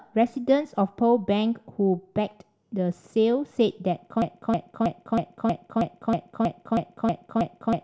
residents of Pearl Bank who backed the sale said that